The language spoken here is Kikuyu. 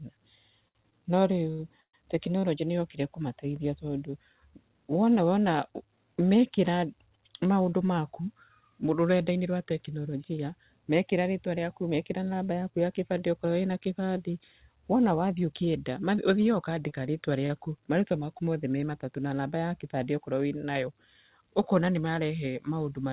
No rĩu tekinoronjĩ nĩ yokire kũmateithia tondũ, wona wona mekĩra maũndũ maku, rũrenda-inĩ rwa tekinoronjia, mekĩra rĩtwa rĩaku, makĩra namba yaku ya kĩbandĩ okorwo wĩna kĩbandĩ. Wona wathiĩ ũkĩenda, ũthiaga ũkandĩka rĩtwa rĩaku, marĩtwa maku mothe me matatũ, na namba ya kĩbandĩ okorwo wĩnayo. Ũkona nĩ marehe maũndũ